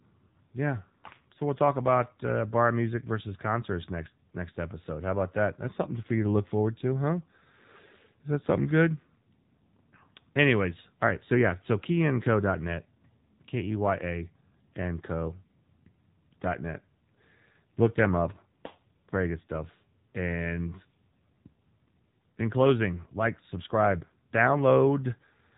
yeah. So we'll talk about uh, bar music versus concerts next next episode. How about that? That's something for you to look forward to, huh? Is that something good? Anyways, all right. So yeah, so keyaandco.net, K E Y A and co.net. Look them up. Very good stuff. And in closing, like, subscribe, download.